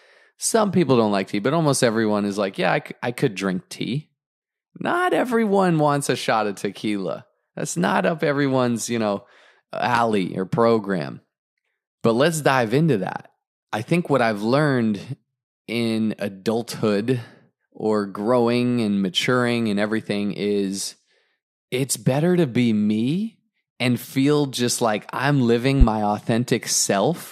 Some people don't like tea, but almost everyone is like, yeah, I, c- I could drink tea. Not everyone wants a shot of tequila. That's not up everyone's, you know, alley or program. But let's dive into that. I think what I've learned in adulthood or growing and maturing and everything is it's better to be me and feel just like I'm living my authentic self